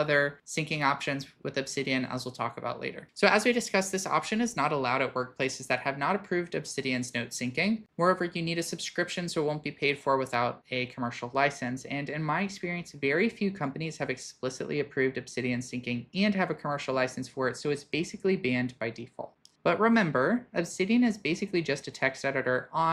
other syncing options with Obsidian, as we'll talk about later. So as we discussed, this option is not allowed at workplaces that have not approved Obsidian's note syncing. Moreover, you need a subscription, so it won't be paid for without a commercial license, and in my experience, very few companies have explicitly approved Obsidian syncing and have a commercial license for it, so it's basically banned by default. But remember, Obsidian is basically just a text editor on